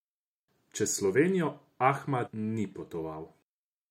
Čez Slovenijo Ahmad ni potoval.